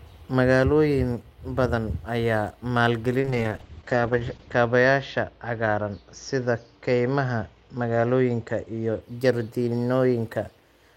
Magaalooyin badan ayaa maalgelinaya kaabayaasha cagaaran, sida kaymaha magaalooyinka iyo jardiinooyinka